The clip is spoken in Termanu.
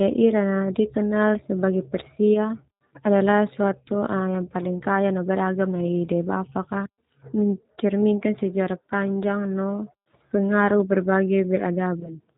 Iran na dikenal sebagai Persia adalah suatu yang paling kaya no beragam nai daebafak ka mencerminkan sejarah panjang no pengaruh berbagai peradaban.